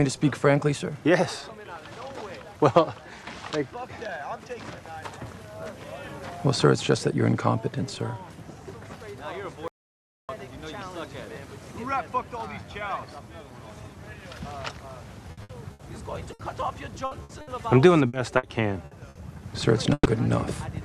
me to speak frankly, sir? Yes. Well, like... Well, sir, it's just that you're incompetent, sir you're avoiding dog, you know you suck at it. Who rat fucked all these chows? He's going to cut off your Johnson, I'm doing the best I can. Sir, it's not good enough.